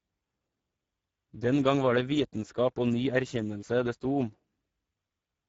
Den gang var det vitenskap og ny erkjennelse det sto om.